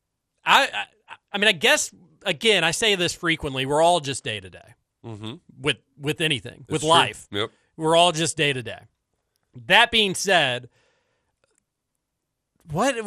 I, I mean, I guess again, I say this frequently. We're all just day to day mm-hmm. with with anything, with true. life. Yep. We're all just day to day. That being said, what